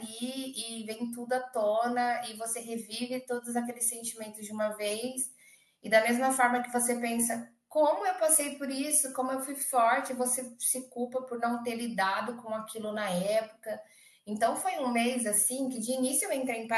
ali e vem tudo à tona e você revive todos aqueles sentimentos de uma vez. E da mesma forma que você pensa, como eu passei por isso, como eu fui forte, você se culpa por não ter lidado com aquilo na época. Então foi um mês assim que de início eu entrei em